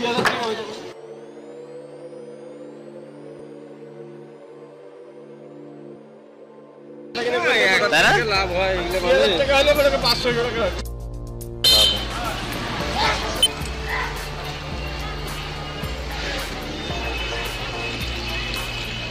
হাজার টাকা হয়ে যাবে এক হাজার টাকা লাভ হয় পাঁচশো টাকা